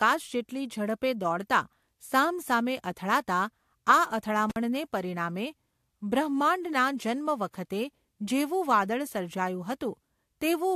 પ્રકાશ જેટલી ઝડપે દોડતા, સામસામે અથડાતા, આ અથડામણને પરિણામે, બ્રહ્માંડના જન્મ વખતે, જેવું વાદળ સર્જાયું હતું, તેવું